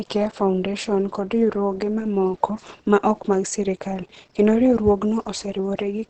IKEA Foundation kod riwruoge mamoko ma ok mag sirkal, kendo riwruogno oseriwore gi